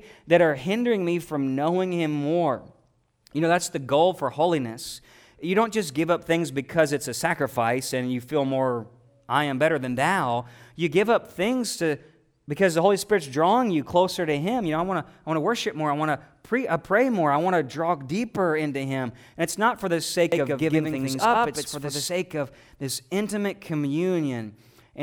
that are hindering me from knowing Him more. You know, that's the goal for holiness. You don't just give up things because it's a sacrifice and you feel more, I am better than thou. You give up things to because the Holy Spirit's drawing you closer to Him. You know, I want to I want to worship more. I want to pre- uh, pray more. I want to draw deeper into Him. And it's not for the sake of giving things up, it's for the sake of this intimate communion.